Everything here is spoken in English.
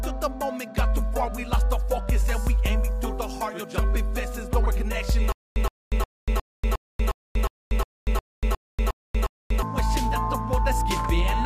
to the moment, got too far, we lost our focus and we aiming through the heart. Yo, jumping fences, no connection